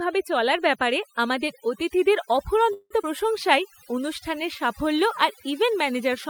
চলার ব্যাপারে আমাদের অতিথিদের অফুরন্ত প্রশংসাই অনুষ্ঠানের সাফল্য আর ইভেন্ট ম্যানেজার